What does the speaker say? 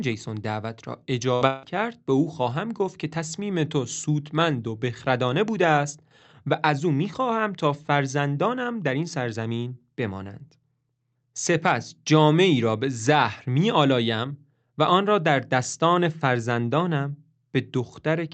جیسون دعوت را اجابت کرد به او خواهم گفت که تصمیم تو سودمند و بخردانه بوده است و از او میخواهم تا فرزندانم در این سرزمین بمانند سپس جامعی را به زهر می آلایم و آن را در دستان فرزندانم به دختر